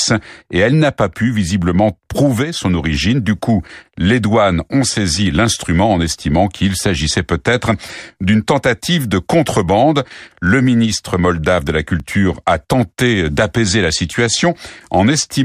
et elle n'a pas pu visiblement prouver son origine. Du coup, les douanes ont saisi l'instrument en estimant qu'il s'agissait peut-être d'une tentative de contrebande. Le ministre moldave de la Culture a tenté d'apaiser la situation en estimant